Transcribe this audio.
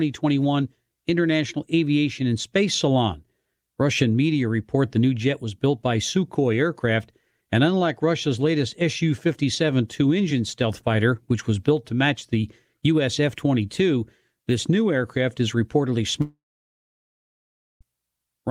2021 International Aviation and Space Salon. Russian media report the new jet was built by Sukhoi aircraft, and unlike Russia's latest Su 57 two engine stealth fighter, which was built to match the US F 22, this new aircraft is reportedly smaller